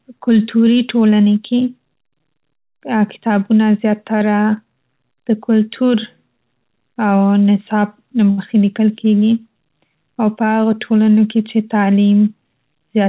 کلتوري ټولنې کې کتابونه زیادتره د کلتور او نصاب له مخې لیکل کېږي. او په هغه ټولنو کې چې تعلیم